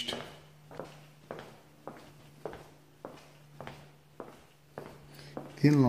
The in-law